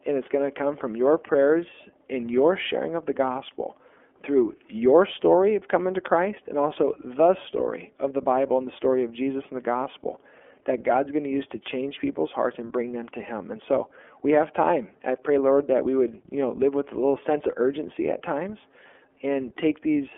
and it's going to come from your prayers and your sharing of the gospel through your story of coming to Christ and also the story of the Bible and the story of Jesus and the gospel that God's going to use to change people's hearts and bring them to him. And so we have time. I pray Lord that we would, you know, live with a little sense of urgency at times and take these